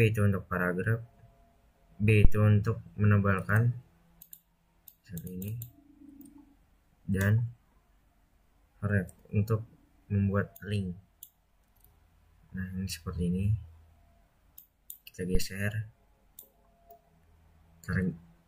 P itu untuk paragraf B itu untuk menebalkan seperti ini dan red untuk membuat link nah ini seperti ini kita geser target